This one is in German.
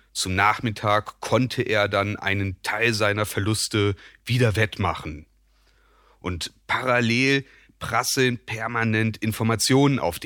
Zum Nachmittag konnte er dann einen Teil seiner Verluste wieder wettmachen und parallel prasseln permanent Informationen auf